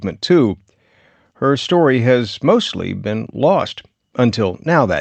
movement too, her story has mostly been lost, until now, that